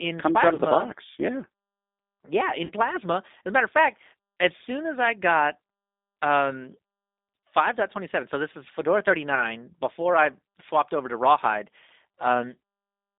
it comes plasma, out the box. Yeah. Yeah, in plasma. As a matter of fact, as soon as I got um 5.27, so this is Fedora 39, before I swapped over to Rawhide, um,